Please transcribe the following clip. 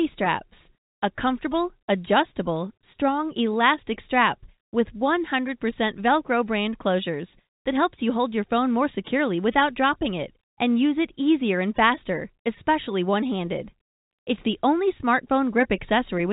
Straps, a comfortable, adjustable, strong, elastic strap with 100% Velcro brand closures that helps you hold your phone more securely without dropping it and use it easier and faster, especially one handed. It's the only smartphone grip accessory